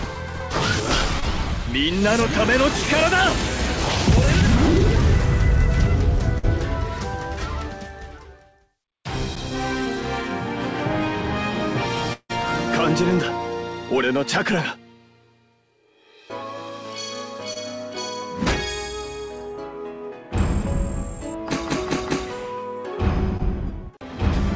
みんなのための力だ感じるんだ俺のチャクラが